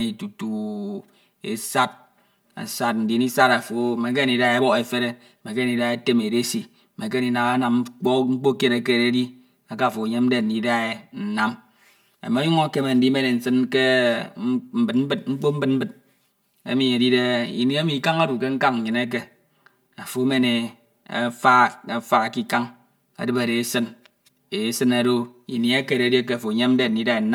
e tutu o e sad, asad ndin, isad ofo emekeme ndida etem edesi mekeme ndida anam mkpo kied ekededi eke ofo eyemde ndida e nnam Emenyuñ ekeme ndibe nsin ke mbibid, mkpo mbid mbid emi edide mi, em, ikan edu ke nkan nnyin emi. ofo ane, e afak ke ikañ, edibere e esin e sine do, ini ekededi ofo eyende ndida e nnam